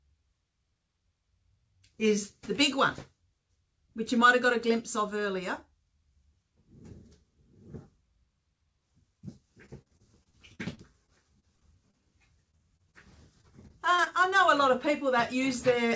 is the big one, which you might have got a glimpse of earlier. Uh, I know a lot of people that use their